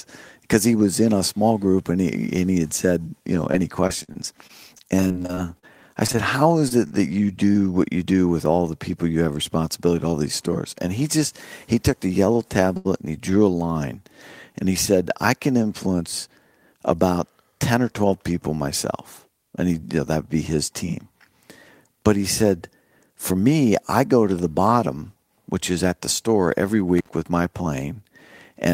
because he was in a small group and he and he had said you know any questions, and uh, I said, how is it that you do what you do with all the people you have responsibility to all these stores? And he just he took the yellow tablet and he drew a line, and he said, I can influence about 10 or 12 people myself. And he, you know, that'd be his team. But he said, for me, I go to the bottom, which is at the store every week with my plane, and